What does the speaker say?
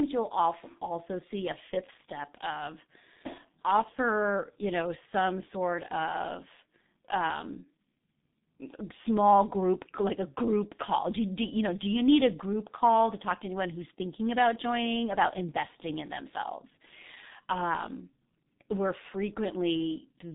you'll also see a fifth step of offer, you know, some sort of um, small group like a group call do, do you know do you need a group call to talk to anyone who's thinking about joining about investing in themselves um where frequently the